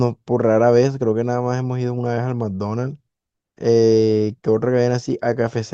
por rara vez, creo que nada más hemos ido una vez al McDonald's. Eh, ¿qué otra cadena así? A KFC,